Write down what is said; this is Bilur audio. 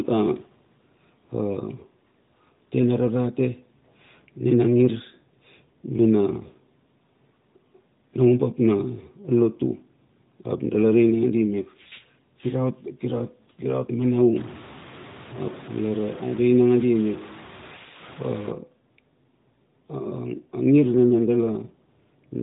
apa tena rarate nina ngir mena umbap na lotu ap dala rei nangadi mep kiraot kiraot, kiraot manaung ap arei nangadi mep angir na